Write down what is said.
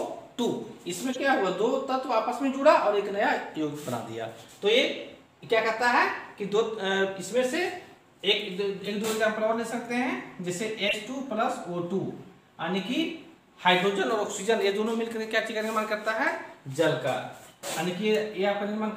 to इसमें क्या हुआ दो तत्व आपस में जुड़ा और एक नया योग बना दिया तो ये क्या कहता है कि दो इसमें से एक एक दो एग्जाम्पल और ले सकते हैं जैसे H two plus O two यानी कि हाइड्रोजन और ऑक्सीजन ये दोनों मिलकर क्या चीज का निर्माण करता है जल का यानी कि ये आपका निर्माण